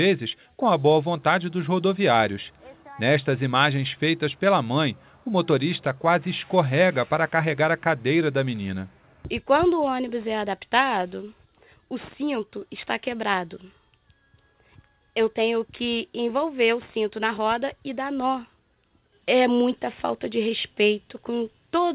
vezes com a boa vontade dos rodoviários. Nestas imagens feitas pela mãe, o motorista quase escorrega para carregar a cadeira da menina. E quando o ônibus é adaptado, o cinto está quebrado. Eu tenho que envolver o cinto na roda e dar nó. É muita falta de respeito com todos